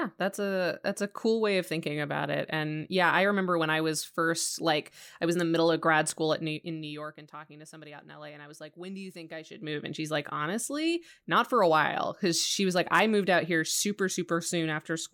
that's a that's a cool way of thinking about it and yeah i remember when i was first like i was in the middle of grad school at new, in new york and talking to somebody out in la and i was like when do you think i should move and she's like honestly not for a while because she was like i moved out here super super soon after